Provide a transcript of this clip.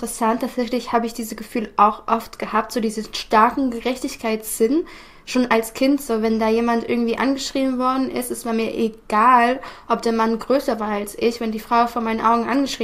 interessant. Tatsächlich habe ich dieses Gefühl auch oft gehabt, so diesen starken Gerechtigkeitssinn. Schon als Kind, so wenn da jemand irgendwie angeschrien worden ist, es war mir egal, ob der Mann größer war als ich. Wenn die Frau vor meinen Augen angeschrien